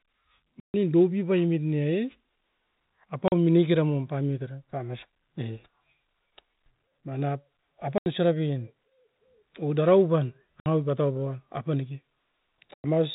manin dobi paimit nei- e apaun minikeramum painoit era tamas e. Manap apan isurapin oudarau pan nanga pipatau pouan apaneke. Taumas